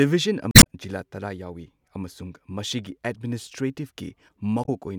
division ꯖꯤꯂꯥ ꯇꯔꯥ ꯌꯥꯎꯏ ꯑꯃꯁꯨꯡ ꯃꯁꯤꯒꯤ ꯑꯦꯗꯃꯤꯅꯤꯁꯇ꯭ꯔꯦꯇꯤꯚꯀꯤ ꯃꯀꯣꯛ